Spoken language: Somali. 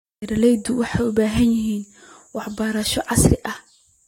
Beeraleydu waxay u baahan yihiin waxbarasho casri ah.